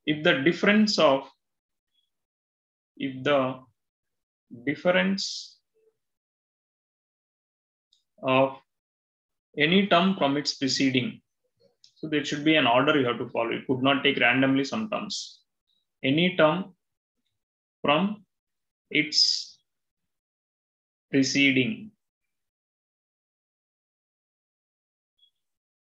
if the difference of if the difference of any term from its preceding. So there should be an order you have to follow. You could not take randomly some terms. Any term from its preceding.